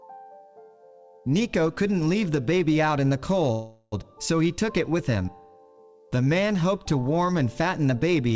Nico couldn't leave the baby out in the cold, so he took it with him. The man hoped to warm and fatten the baby